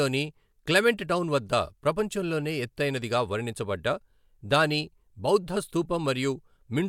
లోని క్లెమెంట్ టౌన్ వద్ద ప్రపంచంలోనే ఎత్తైనదిగా వర్ణించబడ్డ దాని బౌద్ధ స్థూపం మరియు